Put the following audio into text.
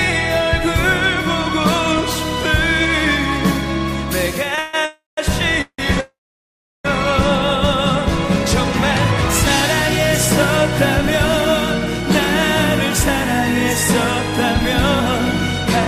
them.